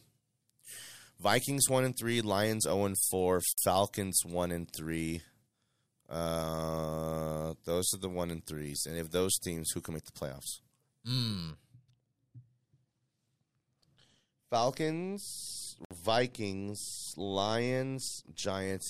Vikings one and three, Lions zero oh and four, Falcons one and three. Uh, those are the one and threes. And if those teams, who can make the playoffs? Hmm. Falcons, Vikings, Lions, Giants,